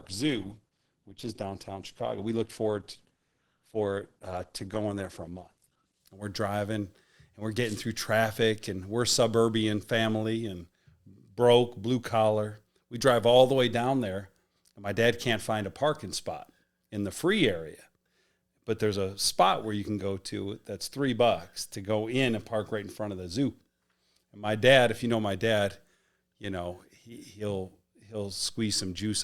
Zoo, which is downtown Chicago. We looked forward to, for uh, to going there for a month. And we're driving and we're getting through traffic and we're suburban family and broke, blue collar. We drive all the way down there and my dad can't find a parking spot in the free area. But there's a spot where you can go to that's three bucks to go in and park right in front of the zoo. And my dad, if you know my dad, you know, he, he'll he'll squeeze some juice